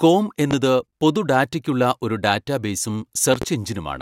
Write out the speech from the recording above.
Com എന്നത് പൊതു ഡാറ്റയ്ക്കുള്ള ഒരു ഡാറ്റാബേസും സെർച്ച് എഞ്ചിനും ആണ്.